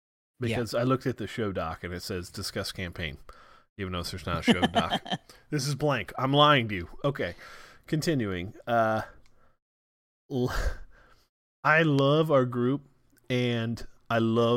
Because yeah. I looked at the show doc and it says discuss campaign even though there's not a show doc. this is blank. I'm lying to you. Okay, continuing. Uh, l- I love our group, and I love